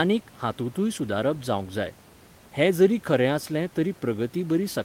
आनीक हांतुतूय सुदारप जावंक जाय. हें जरी खरें आसलें तरी प्रगती बरी